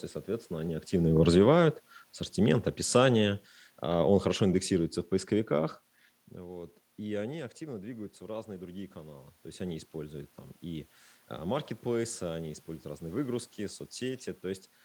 и, соответственно, они активно его развивают, ассортимент, описание, э, он хорошо индексируется в поисковиках, вот. И они активно двигаются в разные другие каналы. То есть они используют там и э, маркетплейсы, они используют разные выгрузки, соцсети. То есть